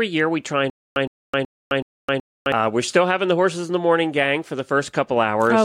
year we try and Uh, we're still having the horses in the morning gang for the first couple hours. Oh,